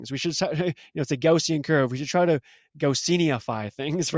We should, you know, it's a Gaussian curve. We should try to Gaussianify things, for